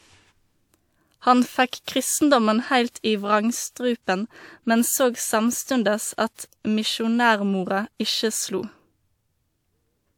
Han fekk kristendommen heilt i vrangstrupen, men såg samstundes at misjonærmora ikkje slo.